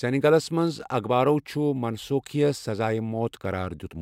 سینیگالَس منٛز اخبارَو چھُ منسوخی یس سزایہ موت قرار دِیُتمُت۔